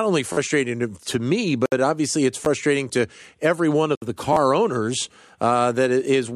only frustrating to, to, me, but obviously it's frustrating to every one of the car owners uh, that is